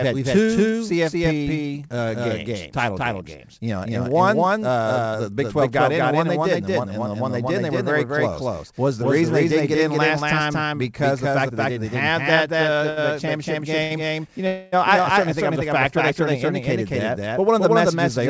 had we've had two CFP uh, games title games. You know, and one uh, the Big Twelve got in, and one they didn't, and one and the one they did, not they were very close. Was the reason they didn't get in last time because the fact that they didn't have that uh, that championship game? You know, I, I certainly think that was a factor. They certainly indicated that. But one of the messages they